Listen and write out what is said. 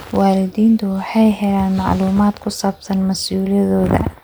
Waalidiintu waxay helaan macluumaad ku saabsan mas'uuliyadooda.